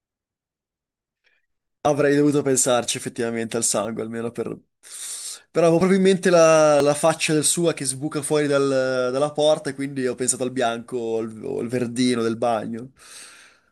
avrei dovuto pensarci effettivamente al sangue, almeno per... Però avevo proprio in mente la, la faccia del sua che sbuca fuori dal- dalla porta, e quindi ho pensato al bianco o al, o al verdino del bagno.